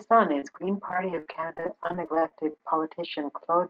son is Green Party of Canada unelected politician Claude